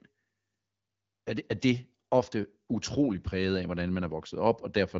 er det, er det ofte utrolig præget af, hvordan man er vokset op, og derfor